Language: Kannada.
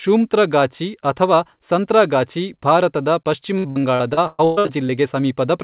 ಶೂಂತ್ರಾಗಾಚಿ, ಅಥವಾ ಸಂತ್ರಾಗಾಚಿ, ಭಾರತದ ಪಶ್ಚಿಮ ಬಂಗಾಳದ ಹೌರಾ ಜಿಲ್ಲೆಗೆ ಸಮೀಪದ